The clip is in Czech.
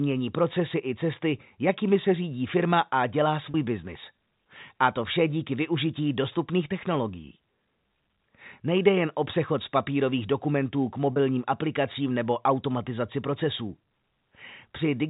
mění procesy i cesty, jakými se řídí firma a dělá svůj biznis. A to vše díky využití dostupných technologií. Nejde jen o přechod z papírových dokumentů k mobilním aplikacím nebo automatizaci procesů. Při